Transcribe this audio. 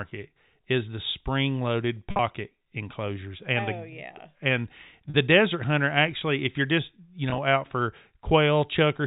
market is the spring loaded pocket enclosures and oh, the yeah. and the desert hunter actually if you're just you know out for quail chuck or